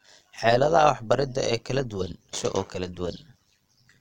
Xeeladaha waxbaridda ee kala duwan oo kala duwan.